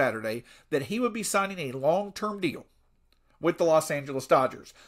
Saturday that he would be signing a long term deal with the Los Angeles Dodgers,